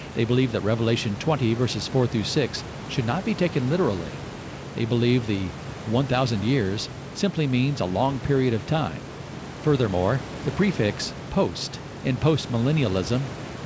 They believe that Revelation 20, verses 4 through 6, should not be taken literally. They believe the 1,000 years simply means a long period of time. Furthermore, the prefix post in postmillennialism